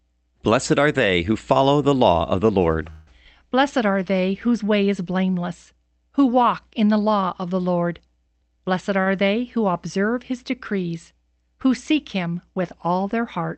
Blessed are they who follow the law of the Lord. Blessed are they whose way is blameless, who walk in the law of the Lord. Blessed are they who observe his decrees, who seek him with all their heart.